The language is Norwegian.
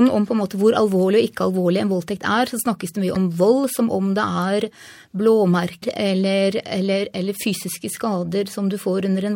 om på en måte hvor alvorlig og ikke alvorlig en voldtekt er, så snakkes det mye om vold som om det er blåmerker eller, eller, eller fysiske skader som du får under en